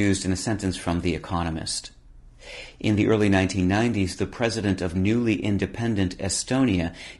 used in a sentence from The Economist. In the early 1990s, the president of newly independent Estonia